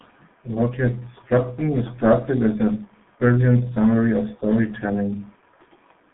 Roger Scruton described it as a "brilliant summary of story-telling".